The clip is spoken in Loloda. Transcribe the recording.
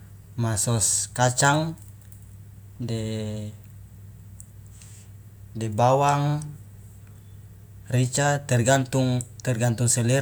ma sos kacang de de bawang rica tergantung tergantung selera